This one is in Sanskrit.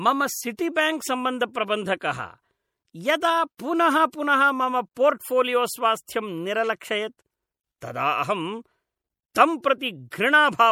मम सिटीब्याङ्क् सम्बन्धप्रबन्धकः यदा पुनः पुनः मम पोर्टफ़ोलियोस्वास्थ्यम् निरलक्षयत् तदा अहं तं प्रति घृणाभावः